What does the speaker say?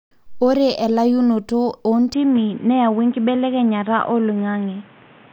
ore elayunoto ontimi neyawua enkibelekenyata oloingange.